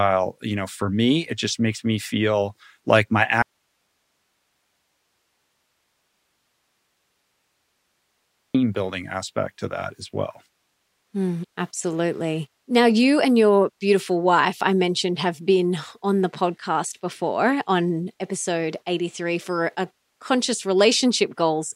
you know, for me, it just makes me feel like my esteem building aspect to that as well. Mm, absolutely. Now, you and your beautiful wife, I mentioned, have been on the podcast before on episode 83 for a conscious relationship goals